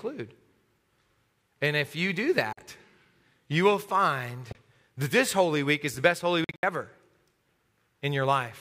include? And if you do that, you will find that this Holy Week is the best Holy Week ever in your life